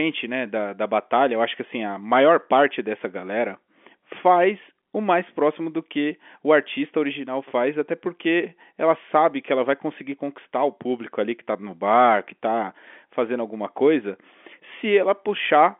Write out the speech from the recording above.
gente né, da, da batalha, eu acho que assim, a maior parte dessa galera faz o mais próximo do que o artista original faz, até porque ela sabe que ela vai conseguir conquistar o público ali que está no bar, que está fazendo alguma coisa, se ela puxar